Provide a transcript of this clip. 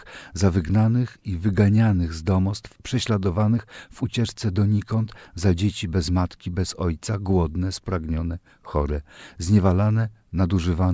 za wygnanych i wyganianych z domostw, prześladowanych w ucieczce donikąd, za dzieci bez matki, bez ojca, głodne, spragnione, chore, zniewalane, nadużywane,